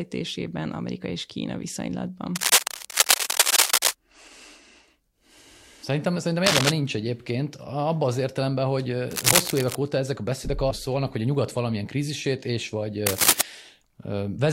megfejtésében, Amerika és Kína viszonylatban? Szerintem, szerintem érdemben nincs egyébként, abban az értelemben, hogy hosszú évek óta ezek a beszédek arról szólnak, hogy a nyugat valamilyen krízisét és vagy